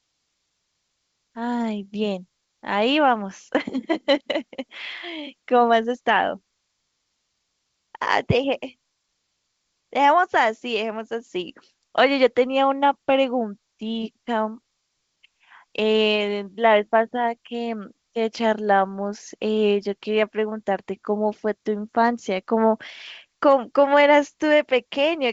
Ay, bien, ahí vamos. ¿Cómo has estado? Ah, deje- dejemos así, dejemos así. Oye, yo tenía una preguntita. Eh, la vez pasada que, que charlamos, eh, yo quería preguntarte cómo fue tu infancia, cómo, cómo, cómo eras tú de pequeño,